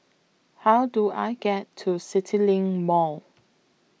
How Do I get to CityLink Mall